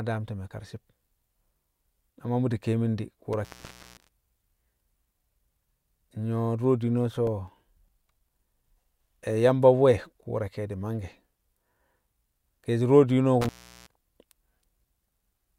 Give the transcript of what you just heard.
daam ti̱me̱ karshi̱b. Na ma mṵ di̱ keemin di ku̱u̱ra nyṵwo̱ dṵro̱ diino so̱ Yamba nwe̱, kṵṵra ke̱e̱di̱ manngke̱. Ke̱e̱shi̱ dṵro̱ diine̱ o̱